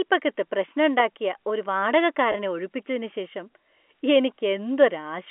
അയൽപക്കത്ത് പ്രശ്നണ്ടാക്കിയ ഒരു വാടകക്കാരനെ ഒഴിപ്പിച്ചതിന് ശേഷം എനിക്ക് എന്തൊരു